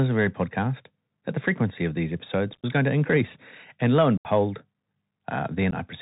this very podcast that the frequency of these episodes was going to increase. And lo and behold, uh, then I